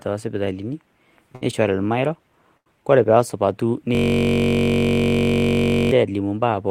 toosipitalini nishori ormairo, ore pee esupatu ninche alimu mbaa